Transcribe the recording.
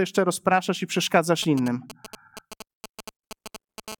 jeszcze rozpraszasz i przeszkadzasz innym.